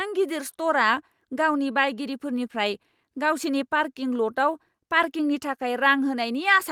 गिदिर स्ट'रआ गावनि बायगिरिफोरनिफ्राय गावसिनि पार्किं ल'टआव पार्किंनि थाखाय रां होनायनि आसा